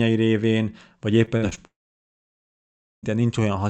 révén, vagy éppen a Spuri szinte nincs olyan